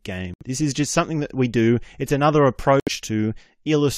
game. This is just something that we do. It's another approach to